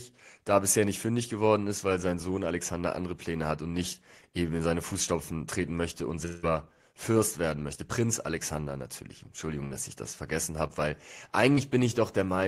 da bisher nicht fündig geworden ist, weil sein Sohn Alexander andere Pläne hat und nicht eben in seine Fußstapfen treten möchte und selber Fürst werden möchte. Prinz Alexander natürlich. Entschuldigung, dass ich das vergessen habe, weil eigentlich bin ich doch der